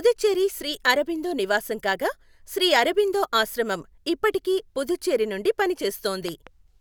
పుదుచ్చేరి శ్రీ అరబిందో నివాసం కాగా, శ్రీ అరబిందో ఆశ్రమం ఇప్పటికీ పుదుచ్చేరి నుండి పనిచేస్తోంది.